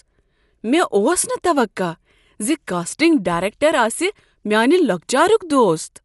مےٚ اوس نہٕ توقع ز کاسٹنگ ڈایریکٹر آسہ میانِہ لۄکچارک دوست۔